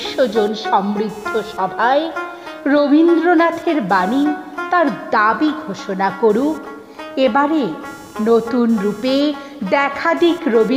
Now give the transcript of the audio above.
বিশ্বজন সমৃদ্ধ সভায় রবীন্দ্রনাথের বাণী তার দাবি ঘোষণা করুক এবারে নতুন রূপে দেখা দিক